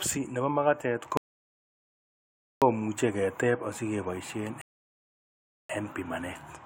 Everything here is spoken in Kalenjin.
nebo magatet komuche ketep asigeboisien en pimanet